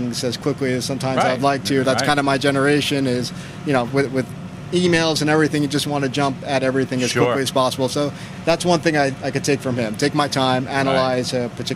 things as quickly as sometimes right. I'd like to. That's kind of my generation is you know with, with emails and everything, you just want to jump at everything as sure. quickly as possible. So that's one thing I, I could take from him. Take my time, analyze right. a particular